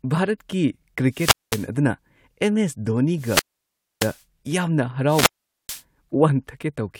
ꯚꯥꯔꯠꯀꯤ ꯀ꯭ꯔꯤꯀꯦꯠ ꯑꯗꯨꯅ M. S. ꯙꯣꯅꯤꯒ ꯌꯥꯝꯅ ꯋꯥꯟꯊꯒꯦ ꯇꯧꯈꯤ